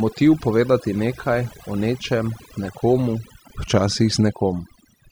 Motiv povedati nekaj, o nečem, nekomu, včasih z nekom ...